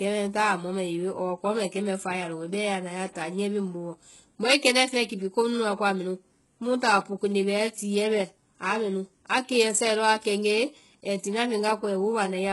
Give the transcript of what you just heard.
kɛmɛ táa a la mɔ mɛɛ ye woe, ɔɔ kɔɔ mbɛ kɛ fáa woe bɛmaã i naã i ma nyiɛ táa ŋboo. Mɔ i kɛndɛ́ feŋɛ kipi komu nuã koa aa mɛnu. kumu taɔ poo konde bɛɛ tiɛɛ bɛ, aa mɛ nu, a keiɛ sae a kɛŋgɛe ai wowa na wa ya